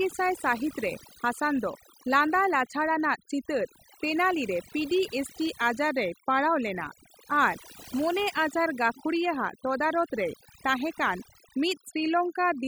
ᱥᱟᱹᱦᱤᱛ ᱨᱮ ᱦᱟᱥᱟᱱ ᱫᱚ ᱞᱟᱸᱫᱟ ᱞᱟᱪᱷᱟᱲ ᱟᱱᱟᱜ ᱪᱤᱛᱟᱹᱨ 'ᱛᱮᱱᱟᱞᱤ' ᱨᱮ ᱯᱤᱴᱤᱮᱥᱰᱤ ᱟᱡᱟᱨ ᱨᱮᱭ ᱯᱟᱲᱟᱣ ᱞᱮᱱᱟ ᱟᱨ ᱢᱚᱱᱮᱼᱟᱡᱟᱨ ᱜᱟᱹᱠᱷᱩᱲᱤᱭᱟᱹᱼᱟᱜ ᱛᱚᱫᱟᱨᱚᱛ ᱨᱮᱭ ᱛᱟᱸᱦᱮ ᱠᱟᱱ ᱢᱤᱫ ᱥᱨᱤᱞᱚᱝᱠᱟ